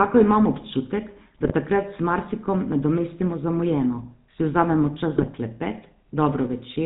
Nekako imam občutek, da takrat z marsikom nadomestimo zamujeno, si vzamemo čas za klepet, dobro večerjo,